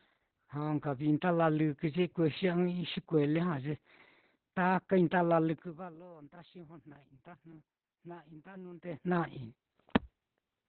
Na nka vii nda lalɨkɨ ikuexi ɨ́ɨ́n ɨ́ɨ́n-i xikuele já ye takai nda lalalɨkɨ balon nda xijojna'ai nda jnɨ jna'ai, nda jnunde jnai.